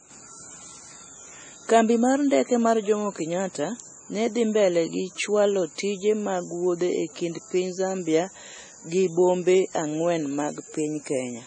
Kambi mar ndeke mar jomokenyatta ne dhi mbele gi chwalo tije mag wuoth e kind piny Zambia gibombe ang'wen mag piny Kenya